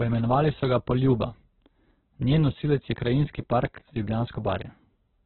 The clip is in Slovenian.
Poimenovali so ga Poljuba, njen nosilec je Krajinski park Ljubljansko barje.